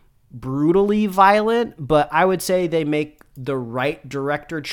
brutally violent, but I would say they make the right director